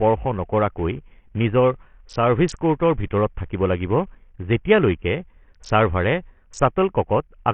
স্পৰ্শ নকৰাকৈ নিজৰ ছাৰ্ভিচ ক'ৰ্টৰ ভিতৰত থাকিব লাগিব যেতিয়ালৈকে ছাৰ্ভাৰে শ্বাট্লককত